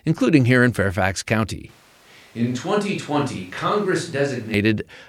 including here in Fairfax County. In 2020, Congress designated